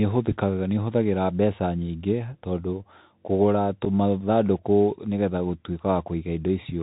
ũhũthĩkaga, nĩ ũhũthagĩra mbeca nyingĩ tondũ kũgũra tũmathandũkũ nĩ getha gũtuĩka wa kũiga indo icio,